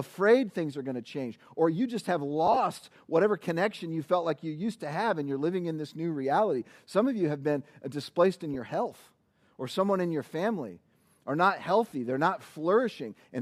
afraid things are going to change or you just have lost whatever connection you felt like you used to have and you're living in this new reality. Some of you have been uh, displaced in your health or someone in your family are not healthy, they're not flourishing and